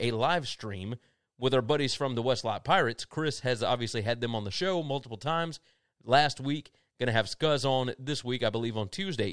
a live stream with our buddies from the Lot Pirates. Chris has obviously had them on the show multiple times last week. Going to have Scuzz on this week, I believe, on Tuesday